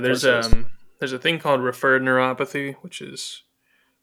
there's versus. um there's a thing called referred neuropathy, which is